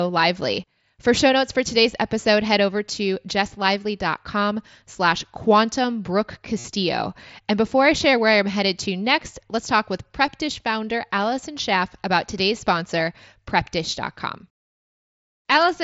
Lively. For show notes for today's episode, head over to jesslively.com slash quantum Brooke Castillo. And before I share where I'm headed to next, let's talk with PrepDish founder Allison Schaaf about today's sponsor, PrepDish.com. Allison,